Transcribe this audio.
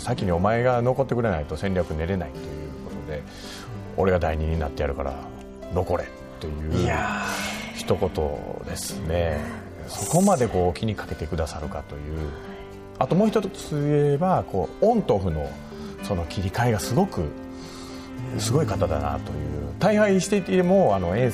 先にお前が残ってくれないと戦略練れないというで俺が第二になってやるから残れという一言ですねそこまでこう気にかけてくださるかというあともう一つ言えばこうオンとオフのその切り替えがすごくすごい方だなという大敗していてもあの遠